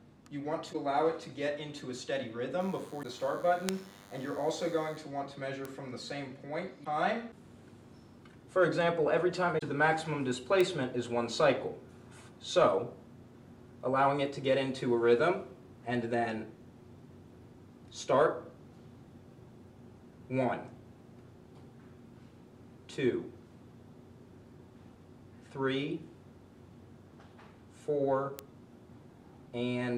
you want to allow it to get into a steady rhythm before the start button, and you're also going to want to measure from the same point time. For example, every time the maximum displacement is one cycle. So, allowing it to get into a rhythm, and then Start. One, two, three, four, and